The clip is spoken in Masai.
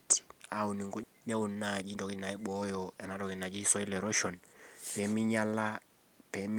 aun nkujit neun nai ntokitin naji soil erosion pemeinyal